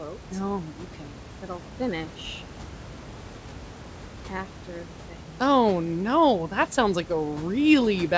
quote. Oh, okay. That'll finish after the thing. Oh, no. That sounds like a really